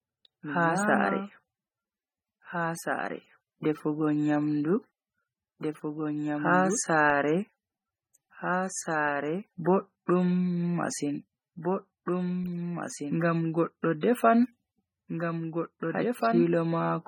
mi nyama ha sare. Defugo nyamdu ha sare boddum masin ngam goddo defan hakkilo mako